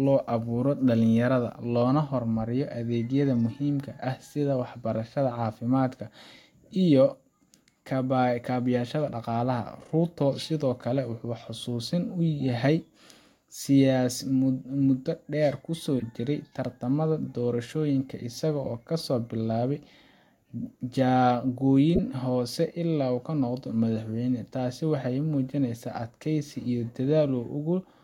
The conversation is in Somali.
loo abuuro dhalinyarada, lana horumariyo adeegyada muhiimka ah sida waxbarashada, caafimaadka, iyo kaabeyaasha dhaqaalaha. Ruto sidoo kale wuxuu i xusuusinayaa muddo dheer oo uu kusoo jiray tartamada doorashooyinka, isagoo kasoo bilaabay jagooyin hoose ilaa uu ka noqday madaxweyne. Taas waxay muujinaysaa adkaysi iyo dadaal uu